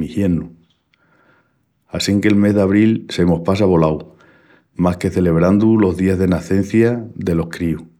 mi giernu. Assinque'l mes d'abril se mos passa volau más que celebrandu los días de nacencia delos críus.